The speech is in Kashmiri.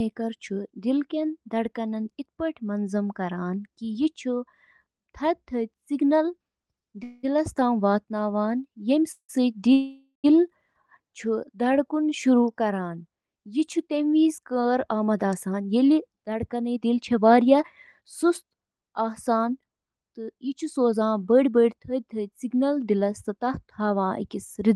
ٹوسٹر چُھ گرمی پٲدٕ کرنہٕ خٲطرٕ بجلی ہنٛد استعمال کران یُس روٹی ٹوسٹس منٛز براؤن چُھ کران۔ ٹوسٹر اوون چِھ برقی کرنٹ سۭتۍ کوائلن ہنٛد ذریعہٕ تیار گژھن وٲل انفراریڈ تابکٲری ہنٛد استعمال کٔرتھ کھین